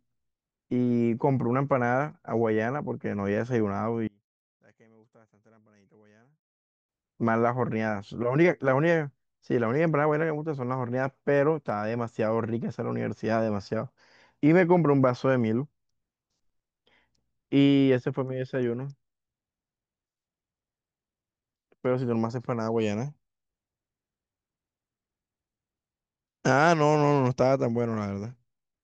y compré una empanada hawaiana porque no había desayunado y la verdad es que me gusta bastante la empanadita hawaiana, más las horneadas. La única, la única, sí, la única empanada hawaiana que me gusta son las horneadas, pero estaba demasiado rica esa en la universidad, demasiado. Y me compré un vaso de Milo y ese fue mi desayuno, pero si tú no me haces empanada hawaiana. Ah, no, no, no no estaba tan bueno, la verdad.